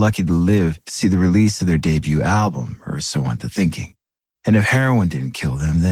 lucky to live to see the release of their debut album, or so went the thinking. And if heroin didn't kill them,